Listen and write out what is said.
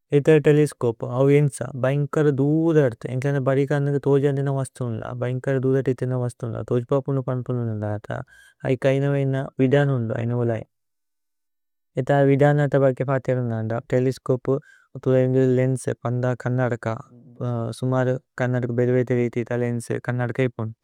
ഏത തേലേസ്കോപ് ഔ ഏന്സ ബൈന്കര ദൂ ധര്ഥ്। ഏന്ക്ലന്ദ ബരി കര്നക് തോജന് ദേന വസ്തു ഉന്ല। ഭൈന്കര ദൂ ധര്ഥ് ഇതേന വസ്തു ഉന്ല തോജ്പ। പുന പന്പുനു ദേന ധര്ത ഐക ഐന വേന। വിദന ഉന്ല ഐന ഉലൈ। ഏത വിദന ധര്ത ബഗ। ഫത്യ ദേന ധര്ത തേലേസ്കോപ് തുല ഇന്ദു ലേന്സ്। പന്ദ കര്നദക സുമര കര്നദക ബേദുവേദ। രീതിത ലേന്സ് കര്നദക ഇപുന്